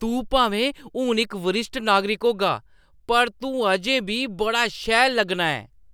तूं भामें हून इक वरिश्ठ नागरिक होगा, पर तूं अजें बी बड़ा शैल लग्गना ऐं।